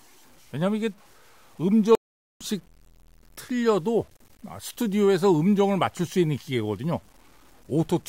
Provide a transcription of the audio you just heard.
왜냐하면 이게 음정이 조금씩 틀려도 아, 스튜디오에서 음정을 맞출 수 있는 기계거든요. 오토튠.